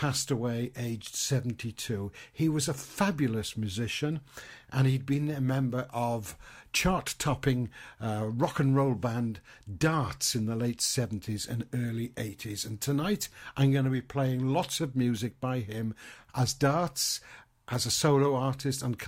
passed away aged 72. He was a fabulous musician and he'd been a member of chart topping uh, rock and roll band Darts in the late 70s and early 80s. And tonight I'm going to be playing lots of music by him as Darts, as a solo artist, and